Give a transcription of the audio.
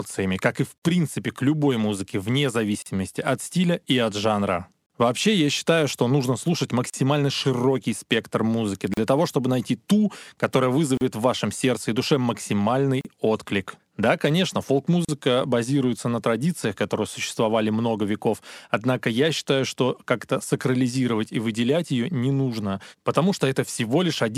как и в принципе к любой музыке, вне зависимости от стиля и от жанра. Вообще, я считаю, что нужно слушать максимально широкий спектр музыки для того, чтобы найти ту, которая вызовет в вашем сердце и душе максимальный отклик. Да, конечно, фолк-музыка базируется на традициях, которые существовали много веков, однако я считаю, что как-то сакрализировать и выделять ее не нужно, потому что это всего лишь один